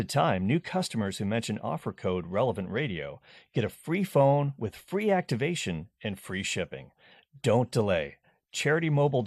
time, new customers who mention offer code Relevant Radio get a free phone with free activation and free shipping. Don't delay. CharityMobile.com.